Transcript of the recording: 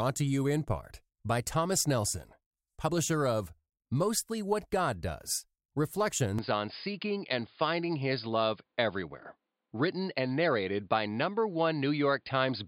to you in part by Thomas Nelson, publisher of Mostly What God Does Reflections on Seeking and Finding His Love Everywhere. Written and narrated by number one New York Times